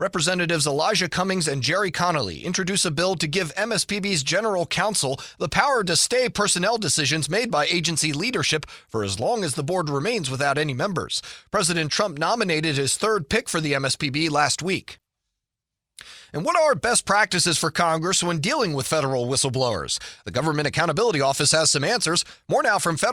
Representatives Elijah Cummings and Gerry Connolly introduce a bill to give MSPB's general counsel the power to stay personnel decisions made by agency leadership for as long as the board remains without any members. President Trump nominated his third pick for the MSPB last week. And what are best practices for Congress when dealing with federal whistleblowers? The Government Accountability Office has some answers. More now from